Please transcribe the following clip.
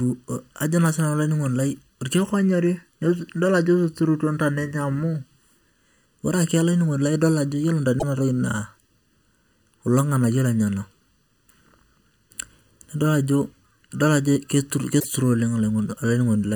sinanu irkiek onyori idol ajo etuturutio ndana emye amu idil olaininingoni lai ajo ore ntana enewueji na keturo oleng olaininingoni